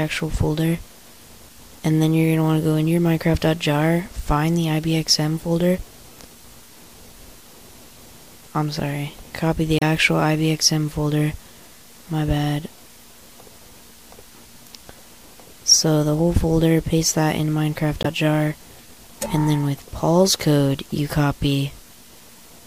actual folder. And then you're going to want to go into your minecraft.jar, find the IBXM folder, I'm sorry. Copy the actual IBXM folder. My bad. So the whole folder, paste that in minecraft.jar, and then with Paul's code, you copy